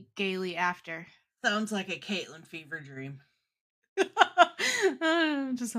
gaily after. Sounds like a Kaitlynn fever dream. Ah, just